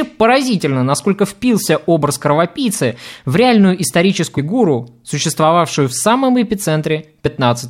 поразительно, насколько впился образ кровопийцы в реальную историческую фигуру, существовавшую в самом эпицентре 15